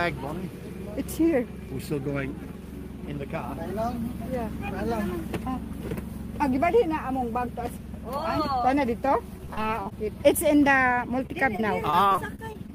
bag, Bonnie? It's here. We're still going in the car. Yeah. Ah, gibali na among bag to Oh. Ano dito? Ah, okay. It's in the multicab now. Ah.